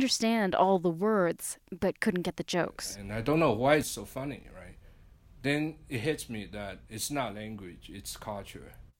understand all the words, but couldn't get the jokes. And I don't know why it's so funny, right? Then it hits me that it's not language, it's culture.